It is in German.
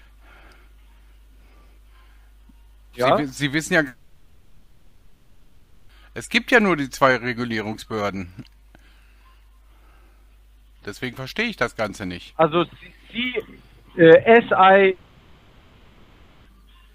ja? Sie, Sie wissen ja gar Es gibt ja nur die zwei Regulierungsbehörden. Deswegen verstehe ich das Ganze nicht. Also C, äh, SIC,